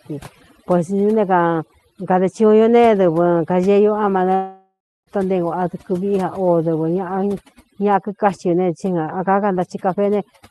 ñastii pues ñú né kade chiuun ñu neédɨvɨ kaye ñú á ma katanténgu a dɨkɨ viꞌí o dɨvɨ ñaꞌa ñaꞌa kikáxi ñu ne í kā kantachi ka fee ne